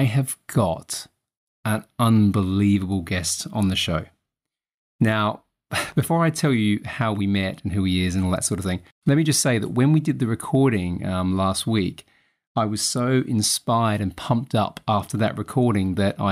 have got an unbelievable guest on the show. Now, before I tell you how we met and who he is and all that sort of thing, let me just say that when we did the recording um, last week, I was so inspired and pumped up after that recording that I